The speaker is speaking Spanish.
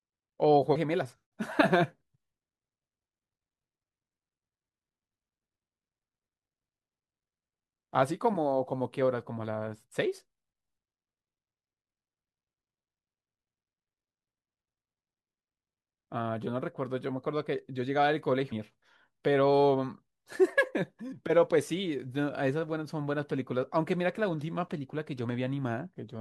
O Juego Gemelas. Así como, como qué horas, como a las seis. Ah, yo no recuerdo, yo me acuerdo que yo llegaba del colegio mimir. Pero, pero pues sí, no, esas buenas son buenas películas. Aunque mira que la última película que yo me vi animada, que yo